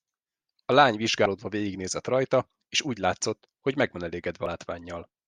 A lány vizsgálódva végignézett rajta, és úgy látszott, hogy meg van elégedve látvánnyal.